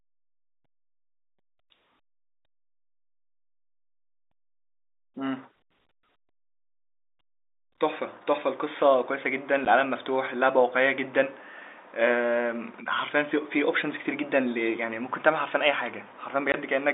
تحفة تحفة تحفة القصة كويسة جدا العالم مفتوح اللعبة واقعية جدا آم، حرفيا في في اوبشنز كتير جدا اللي يعني ممكن تعمل حرفيا اي حاجه حرفيا بجد كانك